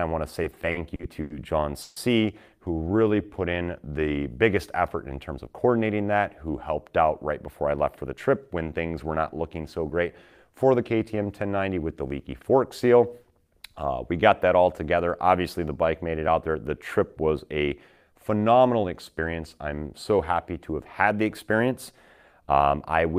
I want to say thank you to John C., who really put in the biggest effort in terms of coordinating that, who helped out right before I left for the trip when things were not looking so great for the KTM 1090 with the leaky fork seal. Uh, we got that all together. Obviously, the bike made it out there. The trip was a phenomenal experience. I'm so happy to have had the experience. Um, I